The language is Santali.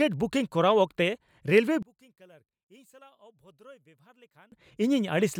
ᱵᱩᱠᱤᱝ ᱠᱚᱨᱟᱣ ᱚᱠᱛᱚ ᱨᱮᱞᱣᱮ ᱵᱩᱠᱤᱝ ᱠᱞᱟᱨᱠ ᱤᱧ ᱥᱟᱞᱟᱜ ᱚᱵᱷᱚᱫᱨᱚᱭ ᱵᱮᱣᱦᱟᱨ ᱞᱮᱠᱷᱟᱱ ᱤᱧᱤᱧ ᱟᱹᱲᱤᱥ